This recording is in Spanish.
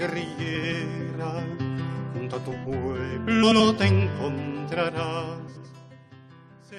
guerrillera, junto a tu pueblo te encontrarás,